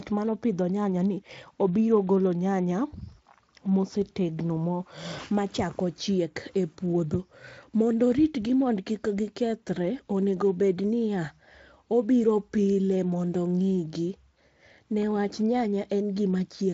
mano pidho nyanya ni obiro golo nyanya mosetegno machako chiek e puodho. Mondo oritgi mondo kik gikethre onego bed niya obiro pile mondo ong'igi newach nyanya en gima chiek